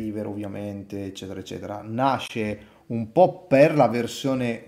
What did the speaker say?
ovviamente, eccetera, eccetera. Nasce un po' per la versione